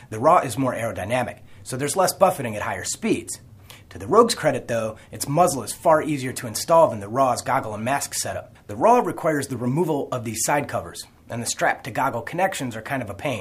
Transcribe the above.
the Raw is more aerodynamic, so there's less buffeting at higher speeds. To the Rogue's credit though, its muzzle is far easier to install than the Raw's goggle and mask setup. The Raw requires the removal of these side covers, and the strap to goggle connections are kind of a pain.